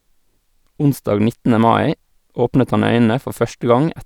Onsdag 19. mai åpnet han øynene for første gang